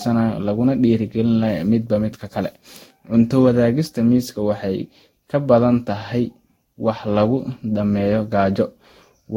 wax lagu dameyo gajo,